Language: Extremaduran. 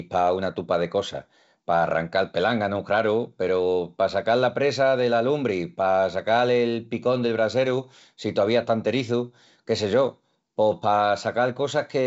pa una tupa de cosas. Pa arrancal pelánganus, craru, peru pa sacal la presa dela lumbri, pa sacal el picón del braseru si tovía está enterizu,… que sé yo. Pos pa sacal cosas que